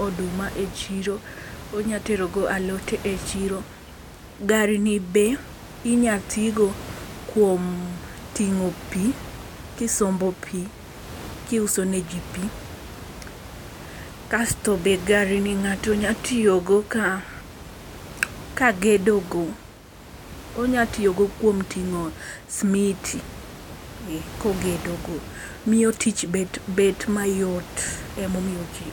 oduma e chiro, onya tero go alot e chiro. Gari ni be inya tigo kuom tingo pii kisombo pii kiuso ne jii, pii kasto be gari ni ngato nya tiyo go ka gedo go. Onya tiyo go kuom ting'o smiti kogedo go miyo tich bet mayot emomiyo jii